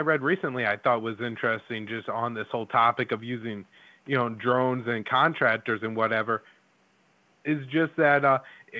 read recently I thought was interesting just on this whole topic of using, you know, drones and contractors and whatever is just that uh eh,